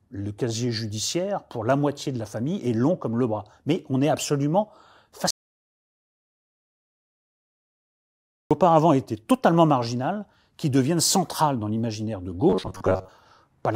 le casier judiciaire pour la moitié de la famille est long comme le bras. Mais on est absolument fasciné. auparavant étaient totalement marginales, qui deviennent centrales dans l'imaginaire de gauche, en tout cas pas